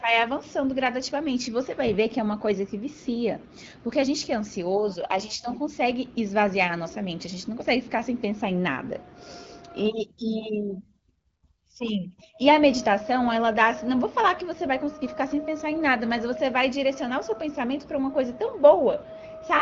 vai avançando gradativamente. E você vai ver que é uma coisa que vicia. Porque a gente que é ansioso, a gente não consegue esvaziar a nossa mente, a gente não consegue ficar sem pensar em nada. E, Sim. E a meditação, ela dá, assim, não vou falar que você vai conseguir ficar sem pensar em nada, mas você vai direcionar o seu pensamento para uma coisa tão boa, sabe?